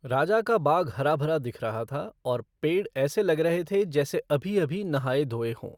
राजा का बाग हराभरा दिख रहा था और पेड़ ऐसे लग रहे थे जैसे अभी अभी नहाए धोए हों।